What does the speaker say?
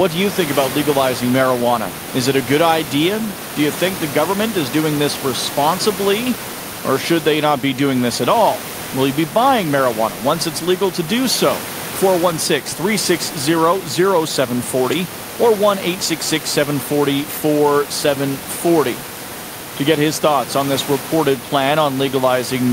What do you think about legalizing marijuana? Is it a good idea? Do you think the government is doing this responsibly, or should they not be doing this at all? Will you be buying marijuana once it's legal to do so? 416 360 0740 or 1 866 740 4740. To get his thoughts on this reported plan on legalizing